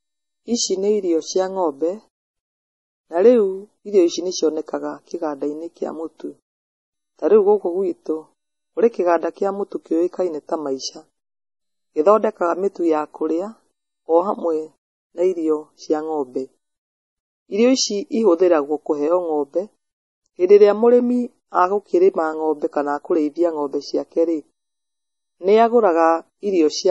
Ici nĩ irio cia ng'ombe, na rĩu irio ici nĩcionekaga kĩganda-inĩ kĩa mũtu, ta rĩu gũkũ gwitũ nĩ kũrĩ kĩganda kĩa mũtu kĩũĩkaine ta MAISHA, gĩthondekaga mĩtu ya kũrĩa, o hamwe na irio cia ng'ombe. Irio ici cihũthagĩrwo kũheyo ng'ombe, hĩndĩ ĩrĩa mũrĩmi agũkĩrĩma ng'ombe kana agũkĩrĩithia ng'ombe ciake rĩ, nĩagũraga irio cia